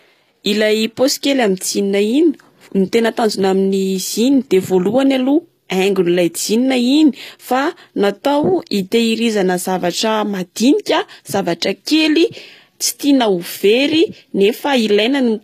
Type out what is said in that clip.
Ilay paosy kely amin'ny jeans iny, ny tena tanjona amin'izy iny de voalohany aloha haigon' ilay jeans iny. Fa natao itehirizana zavatra mandinika, zavatra kely, tsy tiana ho very, nefa ilaina ny